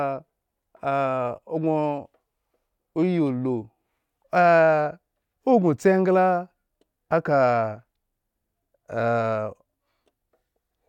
gŋo oyi ulu ah ogŋo tsi engla aka